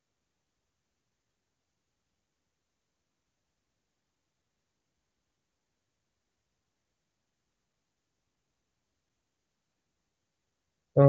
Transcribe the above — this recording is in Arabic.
اه